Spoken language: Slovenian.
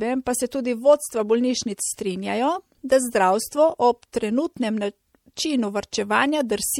pa se tudi vodstva bolnišnic strinjajo, da zdravstvo ob trenutnem načinu varčevanja drsi